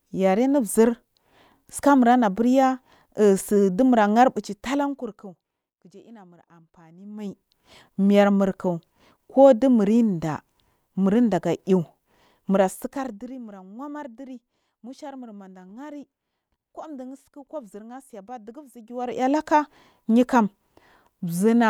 yer amuzir tsikamurama burya us ɗumurahar fichi talkurki aimmur amfanimai mermurk kodumirinda nuriɗa nuridaga inu nuuratsi kardir mura wamardirin must armu mada hari kudutsika kor zir atse ba cluguzirgi wary alala yikam zing